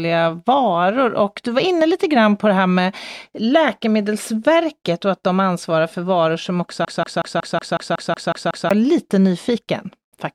varor. Och du var inne lite grann på det här med Läkemedelsverket och att de ansvarar för varor som också jag lite nyfiken